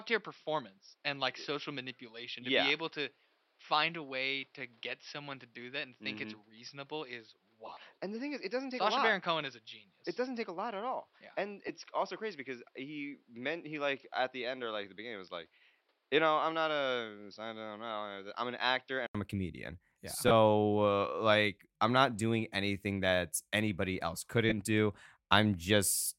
tier performance and like eh, social manipulation to yeah. be able to find a way to get someone to do that and think mm-hmm. it's reasonable is wild. And the thing is, it doesn't take Sacha a lot. Baron Cohen is a genius. It doesn't take a lot at all. Yeah. And it's also crazy because he meant he like at the end or like the beginning was like, you know, I'm not a, I'm an actor and I'm a comedian. Yeah. So uh, like, I'm not doing anything that anybody else couldn't do. I'm just